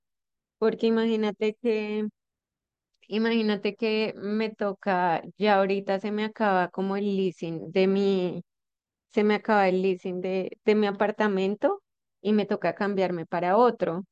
porque imagínate que, imagínate que me toca, ya ahorita se me acaba como el leasing de mi, se me acaba el leasing de, de mi apartamento y me toca cambiarme para otro.